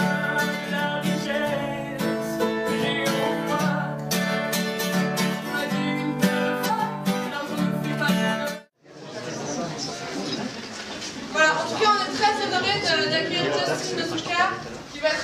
Notre qui va être